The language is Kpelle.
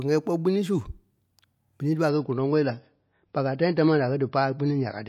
gbeɣee kpɔ kpíni su. Gbínii su ɓe a kɛ̂ gɔ́nɔŋ kɔ̂riii la. ɓa gàa tãi támaa da kɛ̂ dí paai a kpíni nya ka